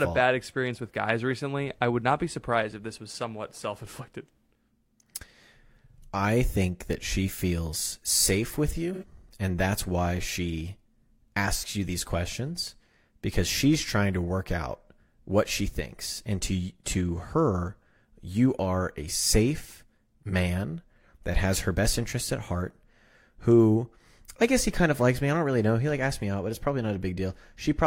fault. a bad experience with guys recently, I would not be surprised if this was somewhat self inflicted. I think that she feels safe with you, and that's why she asks you these questions because she's trying to work out what she thinks. And to to her, you are a safe man that has her best interests at heart, who I guess he kind of likes me. I don't really know. He like asked me out, but it's probably not a big deal. She probably